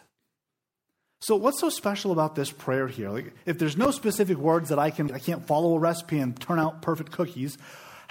So, what's so special about this prayer here? Like, if there's no specific words that I can I can't follow a recipe and turn out perfect cookies,